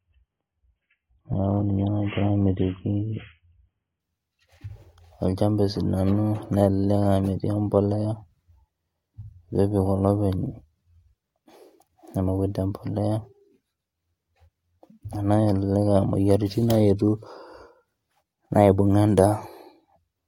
neeku ninye nagira amitiki olchamba esidanu nilelek aa metii embolea nepik olopeny emukunda embolea elelek aa moyiaritin nayetuo naibung'a endaa